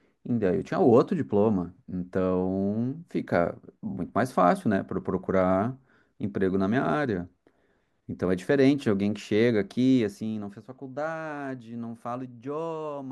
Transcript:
e daí eu tinha outro diploma. Então fica muito mais fácil, né? Para procurar emprego na minha área. Então é diferente, alguém que chega aqui, assim, não fez faculdade, não fala idioma,